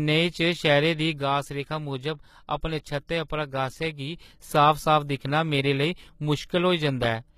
चेन्नई च, शैह्‌रे दी गास-रेखा मूजब अपने छत्तै उप्परा गासै गी साफ-साफ दिक्खना मेरे लेई मुश्कल होई जंदा ऐ